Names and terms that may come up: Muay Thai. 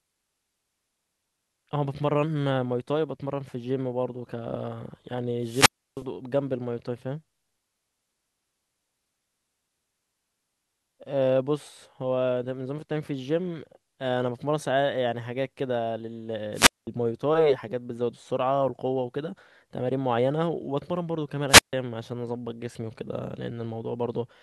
اه بتمرن ماي تاي بتمرن في الجيم برضو ك يعني برضو جنب الماي تاي فاهم أه بص هو ده نظام التمرين في الجيم آه، انا بتمرن ساعات يعني حاجات كده لل... للماي تاي حاجات بتزود السرعه والقوه وكده تمارين معينه وبتمرن برضو كمال اجسام عشان اظبط جسمي وكده لان الموضوع برضو